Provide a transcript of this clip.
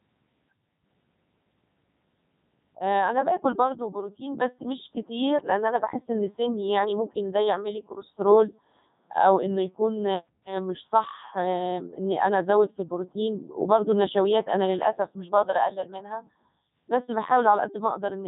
آه، أنا باكل برضو بروتين بس مش كتير لأن أنا بحس إن سني يعني ممكن ده يعملي كوليسترول أو إنه يكون آه، مش صح آه، إني أنا أزود في البروتين وبرضو النشويات أنا للأسف مش بقدر أقلل منها بس بحاول على قد ما أقدر إن